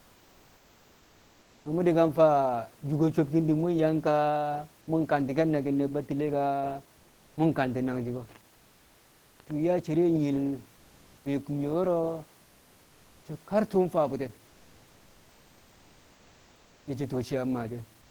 na mu̱ faa yṵko̱ kabe̱ mṵ yang ka ka mṵ kati̱ke̱l naki̱n ne̱ Batile ka mṵ kati̱ nangji̱ ko̱? tṵṵ nyaa cere a nyiye le̱ be kumyo wo̱ro̱ so̱ kar tṵṵ faa bṵte̱ di̱ shi̱ tṵṵ yang maashi e̱